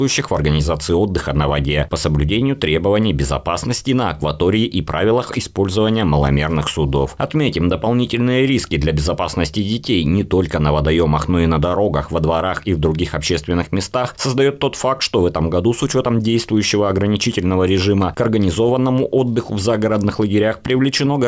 в организации отдыха на воде по соблюдению требований требований безопасности на акватории и правилах использования маломерных судов. Отметим дополнительные риски для безопасности детей не только на водоемах, но и на дорогах, во дворах и в других общественных местах создает тот факт, что в этом году с учетом действующего ограничительного режима к организованному отдыху в загородных лагерях привлечено